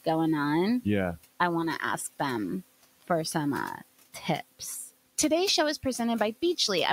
going on. Yeah. I want to ask them for some uh, tips. Today's show is presented by Beachly. I'm